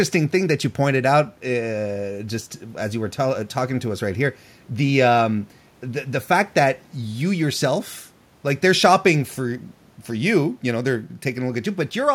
interesting thing that you pointed out uh, just as you were t- uh, talking to us right here. The um the, the fact that you yourself like they're shopping for for you, you know, they're taking a look at you, but you're